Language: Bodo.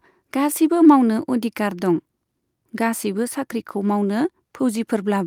गासैबो मावनो अधिकार दं, गासैबो साख्रिखौ मावनो फौजिफोरब्लाबो